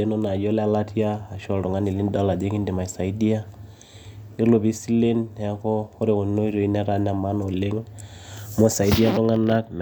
naaji olelatia ashu oltung'ani lidol ajo ekindim asiaidia ore pee isil nidol ajo ore kuna oitoi netaa ine maana oleng amu eisaidia iltung'anak